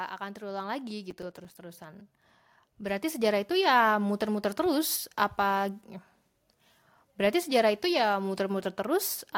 akan terulang lagi gitu terus terusan Berarti sejarah itu ya muter-muter terus apa Berarti sejarah itu ya muter-muter terus